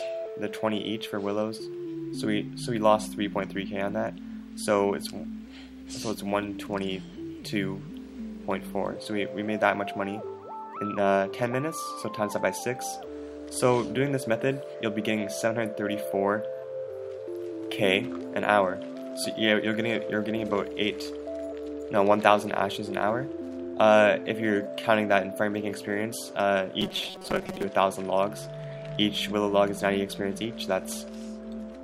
the 20 each for willows, so we so we lost 3.3k on that. So it's so it's 122.4. So we, we made that much money in uh, 10 minutes. So times that by six. So doing this method, you'll be getting 734k an hour. So yeah, you're getting you're getting about eight, no, 1,000 ashes an hour. Uh, if you're counting that in fire making experience, uh, each, so if you do a thousand logs, each willow log is 90 experience each, that's